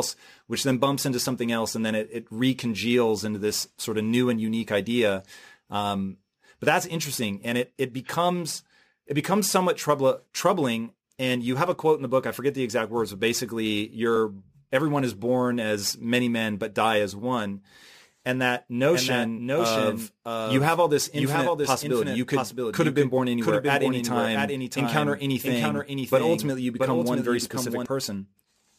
which then bumps into something else. And then it, it recongeals into this sort of new and unique idea. Um, but that's interesting. And it, it becomes, it becomes somewhat troubling. And you have a quote in the book. I forget the exact words, but basically you're, everyone is born as many men, but die as one. And that notion of you have all this infinite possibility. You could, could have been born anywhere at any time, encounter anything, but ultimately you become one very specific person.